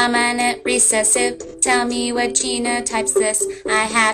Dominant, recessive. Tell me what genotype's this. I haven't